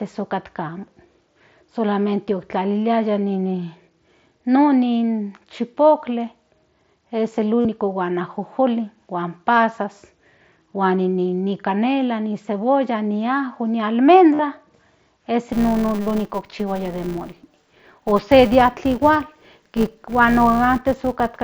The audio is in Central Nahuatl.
otkatka amo solamente oktlaliliaya non in chilpotli es el único huan ajojolin huan pazas huan nin canela ni cebolla ni ajo ni almendra ese yi no okchihuaya den moli o se diajtli igual para antes